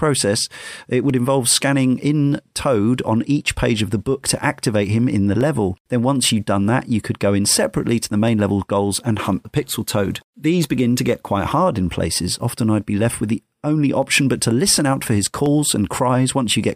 process. It would involve scanning in Toad on each page of the book to activate him in the level. Then, once you'd done that, you could go in separately to the main level goals and hunt the pixel toad. These begin to get quite hard in places. Often I'd be left with the only option but to listen out for his calls and cries once you get